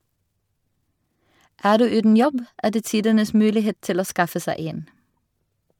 Er du uten jobb, er det tidenes mulighet til å skaffe seg en.